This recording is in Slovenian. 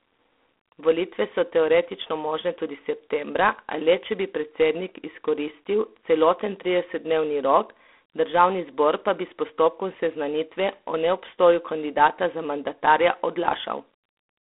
Volitve so teoretično možne tudi septembra, a le če bi predsednik izkoristil celoten tridesetdnevni rok, državni zbor pa bi s postopkom seznanitve o neobstoju kandidata za mandatarja odlašal.